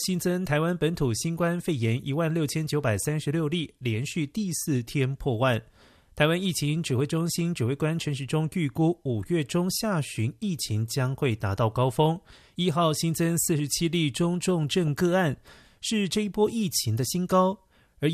新增台湾本土新冠肺炎一万六千九百三十六例，连续第四天破万。台湾疫情指挥中心指挥官陈时中预估，五月中下旬疫情将会达到高峰。一号新增四十七例中重症个案，是这一波疫情的新高。而